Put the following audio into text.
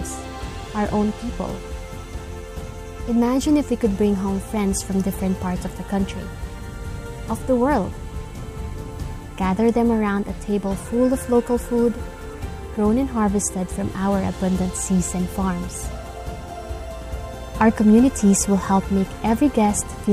our own people. Imagine if we could bring home friends from different parts of the country, of the world. Gather them around a table full of local food, grown and harvested from our abundant seas and farms. Our communities will help make every guest feel